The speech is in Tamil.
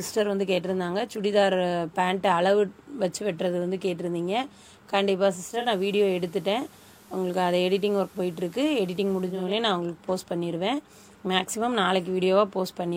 சிஸ்டர் வந்து கேட்டிருந்தாங்க சுடிதார் பேண்ட்டு அளவு வச்சு வெட்டுறது வந்து கேட்டிருந்தீங்க கண்டிப்பாக சிஸ்டர் நான் வீடியோ எடுத்துட்டேன் உங்களுக்கு அதை எடிட்டிங் ஒர்க் போயிட்டுருக்கு எடிட்டிங் முடிஞ்சோடனே நான் உங்களுக்கு போஸ்ட் பண்ணிடுவேன் மேக்ஸிமம் நாளைக்கு வீடியோவாக போஸ்ட்